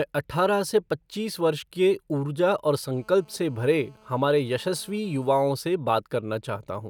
अठारह से पच्चीस वर्ष के ऊर्जा और संकल्प से भरे हमारे यशस्वी युवाओं से बात करना चाहता हूँ।